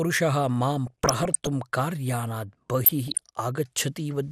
पुरुषः माम् प्रहर्तुं कार्यानात् बहिः आगच्छति इव